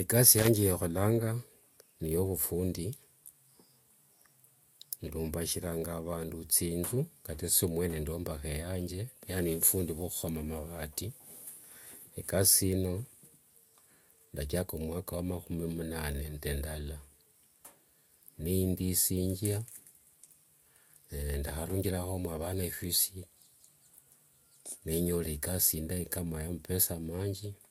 Ekasi yanje yeholanga ni yovufundi, ndumbashiranga avandu tsinzu kata esye mwene ndombaha eyanje yaaani ovufundi vwo ohuhoma mavati, ne ikasi ino ndachaka omwaka wa mahumi mnane nende ndala, nindiisinjwa, ndaharunjirahomo avana ifees, nenyola ikasi indayi kama ya amapesa amanji,